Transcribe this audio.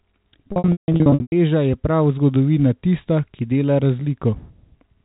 Po mnenju Angleža je prav zgodovina tista, ki dela razliko.